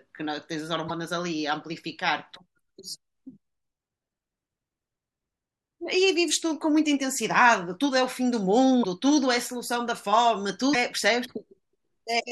que não- tens as hormonas ali a amplificar tudo isso. E aí vives tudo com muita intensidade, tudo é o fim do mundo, tudo é solução da fome, tudo é, percebes?